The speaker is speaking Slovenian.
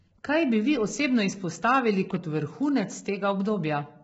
Kaj bi vi osebno izpostavili kot vrhunec tega obdobja?